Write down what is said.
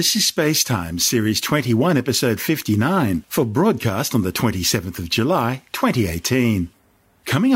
This is Spacetime, Series 21, Episode 59, for broadcast on the 27th of July, 2018. Coming